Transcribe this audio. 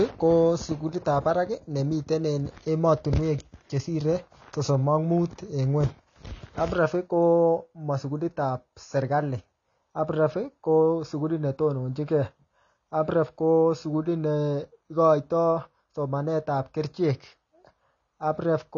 ko sukulit ap barak ne miten emotunwek chesire sosom ak mut en nguny. AMREF ko ma sukulit ap serikali. AMREF ko sukulit ne tononchinkey. AMREF ko sukulit ne ikoitoi somanet ap kerichek. AMREF